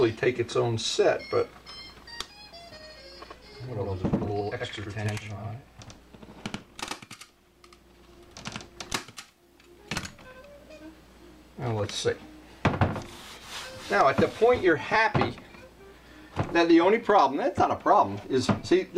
take its own set, but what I'll just put a little extra tension on it. Now let's see. Now at the point you're happy, now the only problem, that's not a problem, is see this